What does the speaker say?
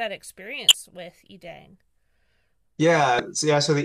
that experience with Y-Dang? Yeah, so, yeah. So the